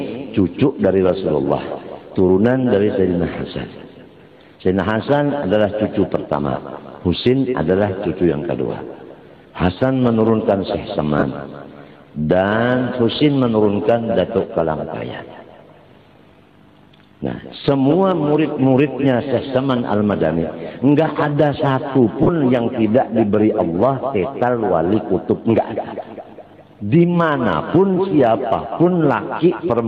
cucu dari Rasulullah, turunan dari Sayyidina Hasan. Sayyidina Hasan adalah cucu pertama, Husin adalah cucu yang kedua. Hasan menurunkan Syekh Saman dan Husin menurunkan Datuk Kalangkaya. Nah, semua murid-muridnya Syekh Saman Al-Madani, enggak ada satu pun yang tidak diberi Allah tetal wali kutub, enggak ada. Dimanapun siapapun laki